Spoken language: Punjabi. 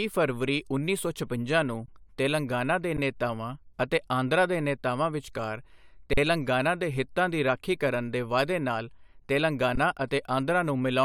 ਫਰਵਰੀ ਉੱਨੀ ਸੌ ਛਪੰਜਾ ਨੂੰ ਤੇਲੰਗਾਨਾ ਦੇ ਨੇਤਾਵਾਂ ਅਤੇ ਆਂਧਰਾ ਦੇ ਨੇਤਾਵਾਂ ਵਿਚਕਾਰ ਤੇਲੰਗਾਨਾ ਦੇ ਹਿੱਤਾਂ ਦੀ ਰਾਖੀ ਕਰਨ ਦੇ ਵਾਅਦੇ ਨਾਲ ਤੇਲੰਗਾਨਾ ਅਤੇ ਆਂਧਰਾ ਨੂੰ ਮਿਲਾਉਣ